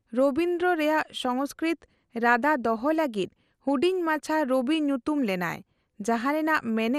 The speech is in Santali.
ᱨᱚᱵᱤᱱᱫᱨᱚ ᱨᱮᱭᱟᱜ ᱥᱚᱝᱥᱠᱨᱤᱛ ᱨᱟᱫᱟ ᱫᱚᱦᱚ ᱞᱟᱹᱜᱤᱫ ᱦᱩᱰᱤᱧ ᱢᱟᱪᱷᱟ ᱨᱚᱵᱤ ᱧᱩᱛᱩᱢ ᱞᱮᱱᱟᱭ ᱡᱟᱦᱟᱸ ᱨᱮᱱᱟᱜ ᱢᱮᱱᱮᱛ